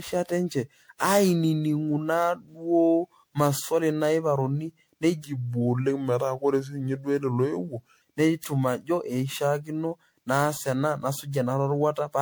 erishata enje ainining'u naa duo maswali naiparuni neijibuni metaa ore duo sii ninye ele loewuo netum ajo eishiaakino naas ena nasuj ena roruata paa